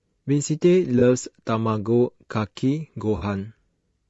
Vicente loves Tamago Kake Gohan